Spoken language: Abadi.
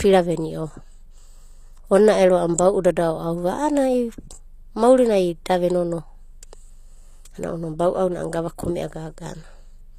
da o'auva a'ana ai maurina da venonoa, a'ana ounanai bau'auna a'ana gavana kome'a korikori nana,